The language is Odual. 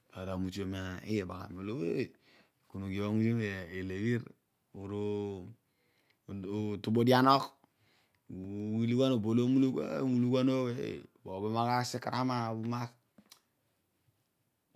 Aruamutiom ibaghami, olo eh, ikunughi mo elebhir olo udubudianogh, ughiil ighianogh, obolo omulughu umulughuanogh, obo obhamagh asikarama, ubhamagh